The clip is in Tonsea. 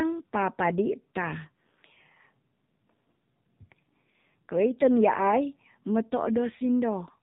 papadi ta kweiten yaai meto do sindo